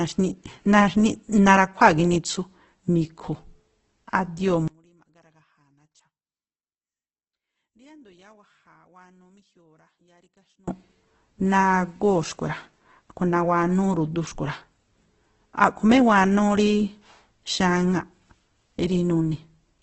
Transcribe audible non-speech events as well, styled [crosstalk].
[unintelligible] narakhuáa̱ ginitsu mi̱khu̱ a̱dióo̱ mu rí ma̱ꞌga ragaja̱a̱ nacha̱. Riándo̱ yáá waja̱a̱, wanuu má i̱jioo̱ rá, yáá rígá xnúu̱ꞌ, nagóo̱ xkui̱ rá, a̱ꞌkhui̱ nawanúú ru̱dú xkui̱ rá. A̱ꞌkhui̱ má iwanúú rí xáŋáꞌ rí nuni̱,